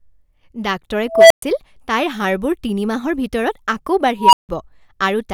ডাক্তৰে কৈছিল তাইৰ হাড়বোৰ তিনিমাহৰ ভিতৰত আকৌ বাঢ়ি আহিব আৰু